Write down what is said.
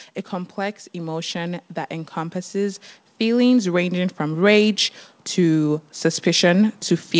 a complex emotion that encompasses feelings ranging from rage to suspicion to fear